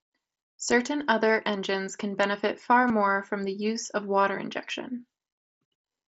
Certain other engines can benefit far more from the use of water injection.